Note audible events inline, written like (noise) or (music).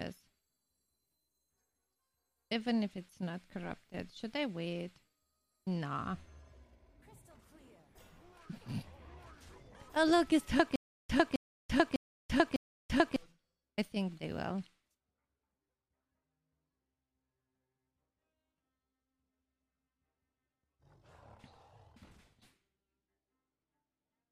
Even if it's not corrupted, should I wait? Nah. (laughs) oh look, he's talking I think they will.